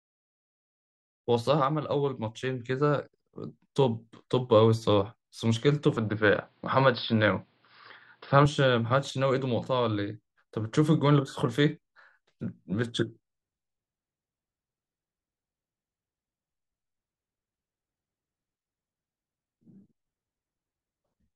مكانه ومش عارف ايه هو الصراحه عمل اول ماتشين كده توب توب قوي الصراحه بس مشكلته في الدفاع محمد الشناوي تفهمش محمد الشناوي ايده مقطعه ولا ايه طب بتشوف الجون اللي بتدخل فيه بتش...